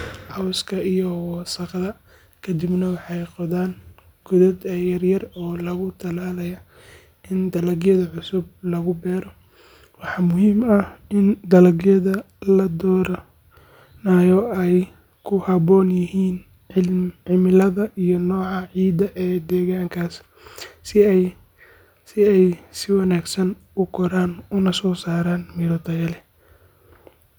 cawska iyo wasakhda, kadibna waxay qodaan godad yar yar oo loogu talagalay in dalagyada cusub lagu beero. Waxaa muhiim ah in dalagyada la dooranayo ay ku habboon yihiin cimilada iyo nooca ciidda ee deegaankaas, si ay si wanaagsan u koraan una soo saaraan miro tayo leh.